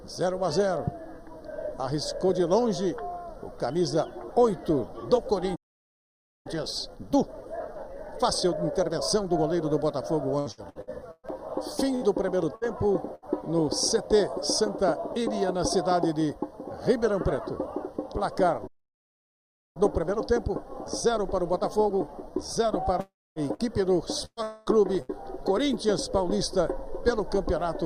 0 a 0. Arriscou de longe o camisa 8 do Corinthians, Du. Fácil intervenção do goleiro do Botafogo, Ângelo. Fim do primeiro tempo no CT Santa Iria, na cidade de Ribeirão Preto. Placar do primeiro tempo, 0 para o Botafogo, 0 para equipe do Sport Clube Corinthians Paulista pelo Campeonato